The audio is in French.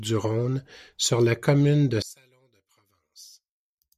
Bouches-du-Rhône, sur la commune de Salon-de-Provence.